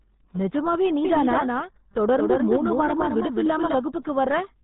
நிஜமாவே நீதானா, தொடர்ந்து மூணு வாரமா விடுப்பு இல்லாம வகுப்புக்கு வர்ற!